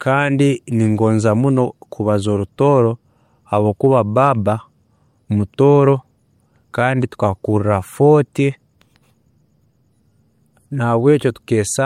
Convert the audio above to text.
kandi ningoonza muno kubaza orutooro habwokuba baaba mutooro kandi tukakuurra Fort, nahabwekyo tukesanga